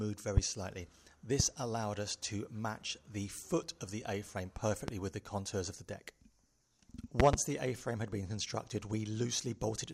moved very slightly. This allowed us to match the foot of the A-frame perfectly with the contours of the deck. Once the A-frame had been constructed, we loosely bolted